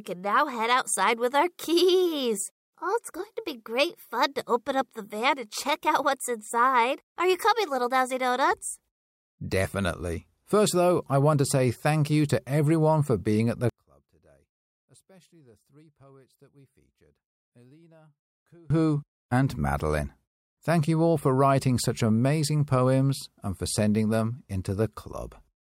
can now head outside with our keys. Oh, it's going to be great fun to open up the van and check out what's inside. Are you coming, little Dowsy Donuts? Definitely. First, though, I want to say thank you to everyone for being at the club today, especially the three poets that we featured. Elena, Kuhu, and Madeline. Thank you all for writing such amazing poems and for sending them into the club.